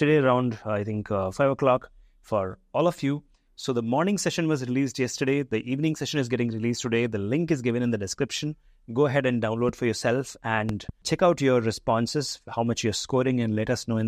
around, I think, uh, 5 o'clock for all of you. So the morning session was released yesterday. The evening session is getting released today. The link is given in the description. Go ahead and download for yourself and check out your responses, how much you're scoring, and let us know in